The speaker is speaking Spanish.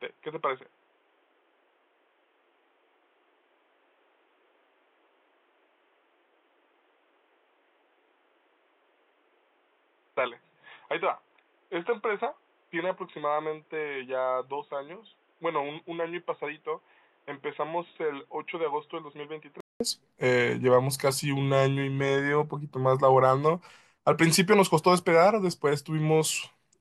¿Qué te parece? Dale, ahí te va. Esta empresa tiene aproximadamente ya dos años, bueno, un, un año y pasadito. Empezamos el 8 de agosto del 2023, eh, llevamos casi un año y medio, un poquito más laborando. Al principio nos costó despegar, después tuvimos,